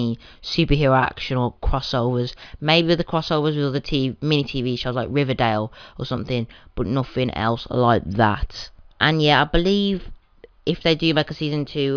superhero action or crossovers. Maybe the crossovers with other TV, mini TV shows like Riverdale or something, but nothing else like that. And yeah, I believe if they do make a season two, it'll